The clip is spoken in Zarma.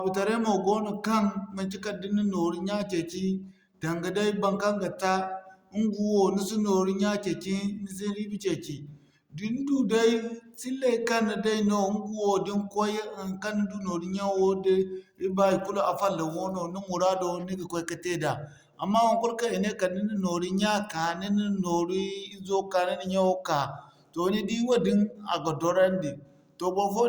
taray mo goono kaŋ manci kala da ni na nooru ɲya ceeci, danga day baŋkaŋ ga ta, ɲga wo ni si nooru ɲya ceeci ni si riiba ceeci. Da ni du sillay kaŋ ni day no ɲga wo da ni koy haŋkaŋ ni du nooru ɲyaŋo da ibayi kulu afallŋka no ni muraado ni ga koy ka te da. Amma wankul kaŋ i ne kala da ni na nooru ɲya ka, ni na nooru izo ka ni na ɲyaŋo ka, toh ni di wadin a ga dorandi. Toh barfo